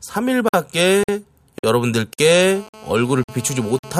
3일밖에 여러분들께 얼굴을 비추지 못한다라는